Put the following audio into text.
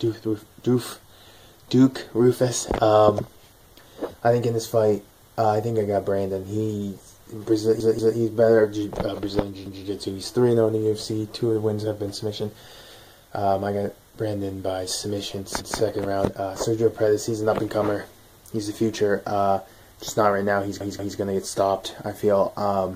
Duke, Duke, Duke Roufus. Um, I think in this fight, uh, I think I got Brandon. He Brazil, he's better at uh, Brazilian Jiu Jitsu. He's 3 0 in the UFC. Two of the wins have been submission. Um, I got Brandon by submission, second round. Uh, Sergio Pettis, he's an up and comer. He's the future. Uh, just not right now. He's going to get stopped, I feel. Um,